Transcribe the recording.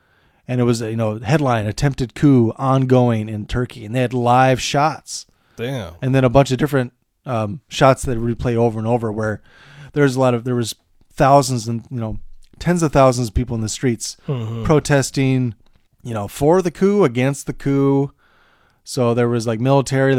and it was you know headline attempted coup ongoing in Turkey, and they had live shots. Damn. And then a bunch of different um, shots that replay over and over, where there's a lot of there was thousands and you know tens of thousands of people in the streets mm-hmm. protesting, you know, for the coup, against the coup, so there was like military